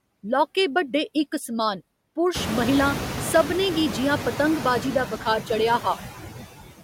लौह्‌‌‌के बड्डे इक समान, पुरश महिलां, सभनें गी जि'यां पतंगबाजी दा बखार चढ़ेआ हा।